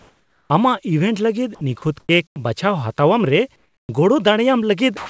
! ᱟᱢᱟᱜ ᱤᱵᱷᱮᱱᱴ ᱞᱟᱹᱜᱤᱫ ᱱᱤᱠᱷᱩᱛ ᱠᱮᱠ ᱵᱟᱪᱷᱟᱣ ᱦᱟᱛᱟᱣᱟᱢ ᱨᱮ ᱜᱚᱲᱚ ᱫᱟᱲᱮᱭᱟᱢ ᱞᱟᱹᱜᱤᱫ